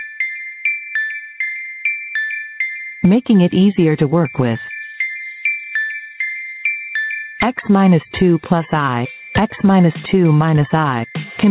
Making it easier to work with. x minus 2 plus i, x minus 2 minus i, can